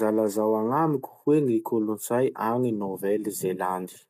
lazalazao agnamiko hoe ny kolotsay agny Novely Zelandy?